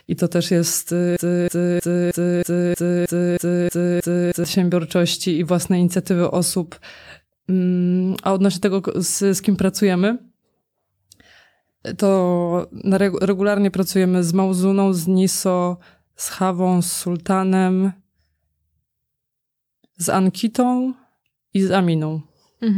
i to też jest, y, przedsiębiorczości i własnej inicjatywy osób. Mm, a odnośnie tego z, z kim pracujemy, to regularnie pracujemy z Małzuną, z Niso, z Hawą, z Sultanem, z Ankitą i z Aminą.